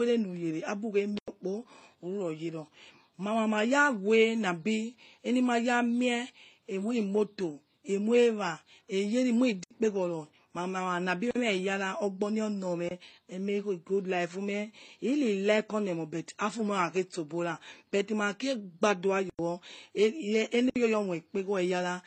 uwele luyelere abughe mai kpo uyo yere nama vaghe labi aimie nayamie aimili motor aimoi ewa aimoi idi ldi ekpeghoro mama labi ebi makho yara ogbo ho'lo me. Good life lai like olemon but afu ma' ghe itso bora but mai kai gbadua'a yowo ileyo moi kpeghoro we yara